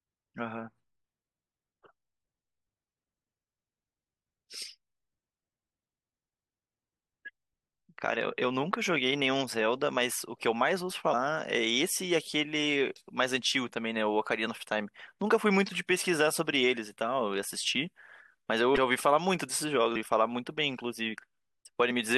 Aham. Cara, eu, eu nunca joguei nenhum Zelda, mas o que eu mais ouço falar é esse e aquele mais antigo também, né? O Ocarina of Time. Nunca fui muito de pesquisar sobre eles e tal, e assistir, mas eu já ouvi falar muito desses jogos e falar muito bem, inclusive. Você pode me dizer